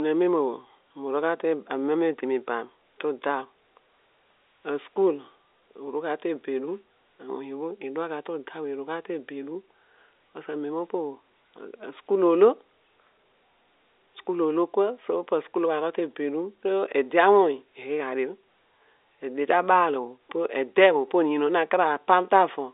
amen obho amen aami odi miibam tudua asukul urol gha te obedum awuny irol gha to obedum a sukul olo kua so po asukul bho arol ta obedum so ede awuny ighi gha dio adio ta abal po oniin obho akar apam oony ta avo